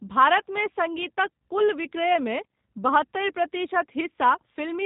भारतमे सङ्गीतक कुल विक्रयमे बहत्तरि प्रतिशत हिस्सा फ़िल्मी